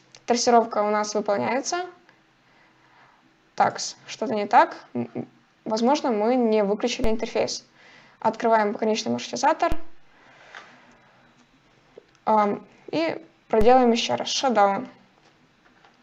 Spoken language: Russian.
Трассировка у нас выполняется. так что-то не так. Возможно, мы не выключили интерфейс. Открываем конечный маршрутизатор. И проделаем еще раз. Shutdown.